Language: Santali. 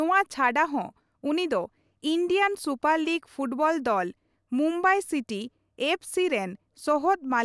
ᱱᱚᱣᱟ ᱪᱷᱟᱰᱟ ᱦᱚᱸ ᱩᱱᱤ ᱫᱚ ᱤᱱᱰᱤᱭᱟᱱ ᱥᱩᱯᱟᱨ ᱞᱤᱜᱽ ᱯᱷᱩᱴᱵᱚᱞ ᱫᱚᱞ ᱢᱩᱢᱵᱟᱭ ᱥᱤᱴᱤ ᱮᱯᱷᱹᱥᱤ ᱨᱮᱱ ᱥᱚᱦᱚᱫ